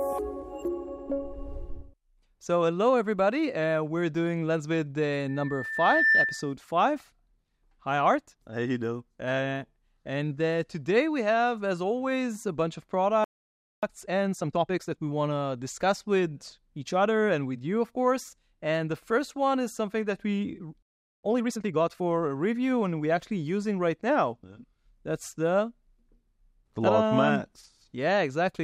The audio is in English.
So, hello everybody. Uh, we're doing LensVid uh, number five, episode five. Hi, Art. How you know. Uh, and uh, today we have, as always, a bunch of products and some topics that we want to discuss with each other and with you, of course. And the first one is something that we only recently got for a review and we're actually using right now. Yeah. That's the Lark Max. Yeah, exactly.